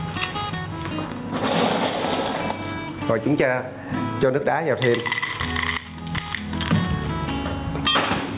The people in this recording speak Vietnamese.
rồi chúng ta cho nước đá vào thêm